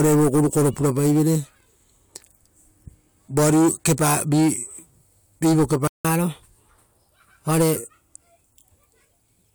evo gurukoro purapaivere. Voari kepaa vi vo kepa-a ro, oare,